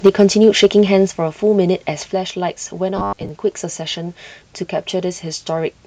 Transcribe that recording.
they continued shaking hands for A full minute as flashlights went off in quick succession to capture this historic